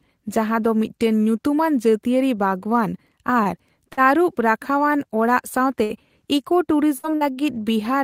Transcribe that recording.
ᱡᱟᱦᱟᱸ ᱫᱚ ᱢᱤᱫᱴᱟᱝ ᱧᱩᱛᱩᱢᱟᱱ ᱡᱟᱹᱛᱤᱭᱟᱹᱨᱤ ᱵᱟᱜᱽᱣᱟᱱ ᱟᱨ ᱛᱟᱨᱩᱵ ᱨᱟᱠᱷᱟᱣᱟᱱ ᱚᱲᱟᱜ ᱥᱟᱣᱛᱮ ᱤᱠᱳᱼᱴᱩᱨᱤᱡᱚᱢ ᱞᱟᱜᱤᱫ ᱵᱤᱦᱟᱨ